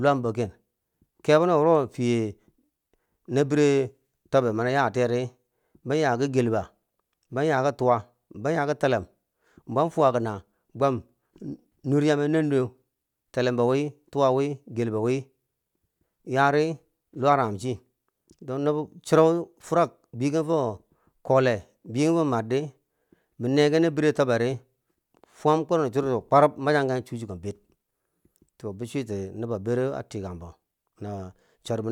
luwambo ken kebona wuro fiye na bire tobe mani ya tiyedi ban yaki gelba ban yaki tuwa ban yaki telem, ban fuwa gana gwam, nur yame nanduweu, telembowi, tuwa wi gelbawi yari luwa ran ghum chi, to nobo cheru furak, begen fo kole biyeken fo mardi, bi neken na bire tobedi, fwam kulendo churu chiko kwarub, mechang ken chu chiko ber, to bo chwiti nobo bere a tikangbo, na dur